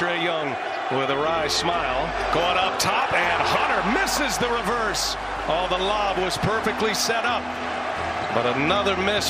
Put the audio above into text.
Trae Young with a wry smile. Going up top and Hunter misses the reverse. All oh, the lob was perfectly set up. But another miss